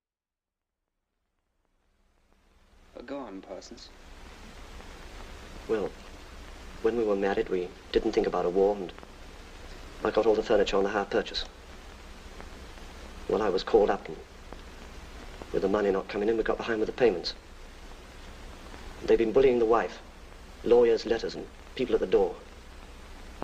But go on, Parsons. Well, when we were married, we didn't think about a war, and I got all the furniture on the half purchase. Well, I was called up, and with the money not coming in, we got behind with the payments. They've been bullying the wife, lawyers' letters, and people at the door.